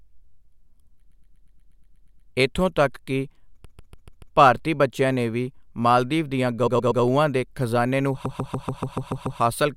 ਇੱਥੋਂ ਤੱਕ ਕਿ ਭਾਰਤੀ ਬੱਚਿਆਂ ਨੇ ਵੀ ਮਾਲਦੀਵ ਦੀਆਂ ਗਊਆਂ ਦੇ ਖਜ਼ਾਨੇ ਨੂੰ ਹਾਸਲ